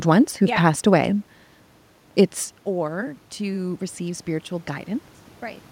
ones who've yeah. passed away. It's or to receive spiritual guidance. Right,